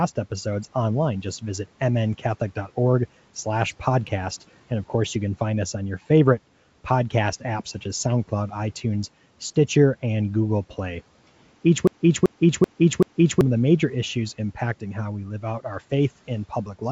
past episodes online. Just visit mncatholic.org slash podcast. And of course, you can find us on your favorite podcast apps such as SoundCloud, iTunes, Stitcher, and Google Play. Each of the major issues impacting how we live out our faith in public